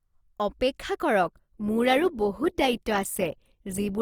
অপেক্ষা কৰক, মোৰ আৰু বহুত দায়িত্ব আছে যিবোৰ